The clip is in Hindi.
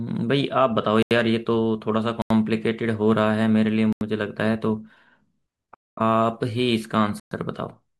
हम्म, भाई आप बताओ यार ये तो थोड़ा सा कॉम्प्लिकेटेड हो रहा है मेरे लिए मुझे लगता है तो आप ही इसका आंसर बताओ